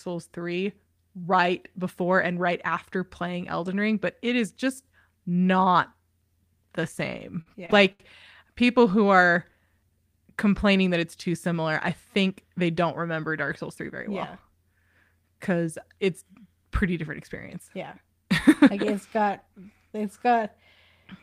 Souls 3 right before and right after playing Elden Ring, but it is just not the same. Yeah. Like people who are complaining that it's too similar, I think they don't remember Dark Souls 3 very well. Yeah. Cuz it's pretty different experience. Yeah like it's got, it's got,